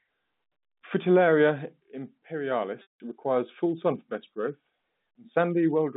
"Fritillaria imperialis" requires full sun for best growth, and sandy, well-drained